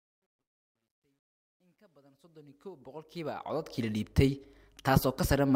uu ku guulaystay in ka badan soddon i kow boqolkiiba codadkii la dhiibtay taasoo ka sare